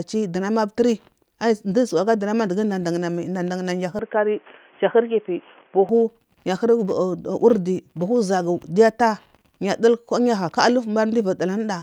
dashi yu dunama mturi mdayi tsuga ndunama dugudandama dunama chahurilsri chatun kifi buchu kihuri wurdi buhuzayu giyu ata ya duly u aha kwa ulufumari mdu ivuri dul anuda